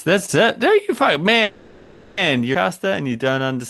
that's that. There you fuck, man. You're podcaster and you don't